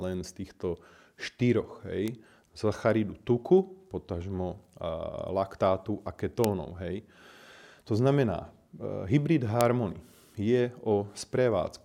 len z týchto štyroch. Hej. Zacharidu tuku, potažmo e, laktátu a ketónov. Hej. To znamená, e, hybrid harmonii je o sprevádzkovaní